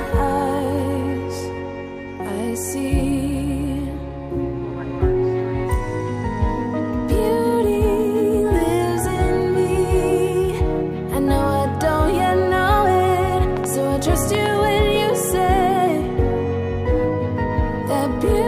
eyes, I see.